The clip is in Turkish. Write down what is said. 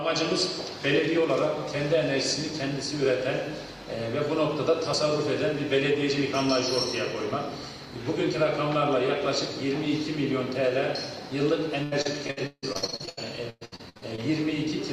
Amacımız belediye olarak kendi enerjisini kendisi üreten e, ve bu noktada tasarruf eden bir belediyecilik anlayışı ortaya koymak. Bugünkü rakamlarla yaklaşık 22 milyon TL yıllık enerji tüketimimiz var. Yani e, e, 22